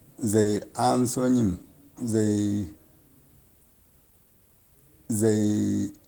zai amsonyim, zai- zai